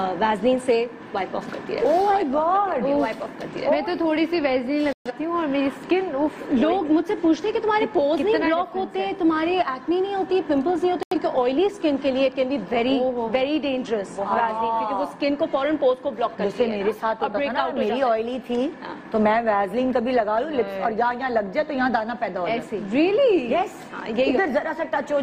Vaseline से wipe off करती है मैं तो थोड़ी सी वैजलिन लगाती हूँ और मेरी स्किन लोग मुझसे पूछते हैं कि तुम्हारे पोर्स नहीं ब्लॉक होते हैं तुम्हारे एक्नी नहीं होती पिंपल्स नहीं होते क्योंकि ऑयली स्किन के लिए can be very very dangerous क्योंकि वो स्किन को फॉरन पोर्स को ब्लॉक करते है मेरे साथ मेरी ऑयली थी हाँ। तो मैं वेजलिन कभी लगा लू लिप्स और यहाँ यहाँ लग जाए तो यहाँ दाना पैदा हो जाए रियली यस ये इधर जरा सा टच हो